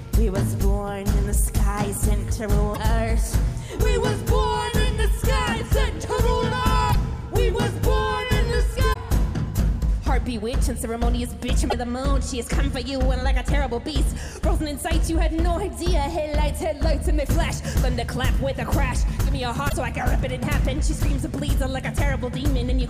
We was born in the sky, sent to rule earth. We was Witch and ceremonious bitch, and of the moon, she has come for you and like a terrible beast. Frozen in sight, you had no idea. Headlights, headlights, and they flash. Thunderclap with a crash. Give me your heart so I can rip it in half. And she screams and bleeds like a terrible demon, and you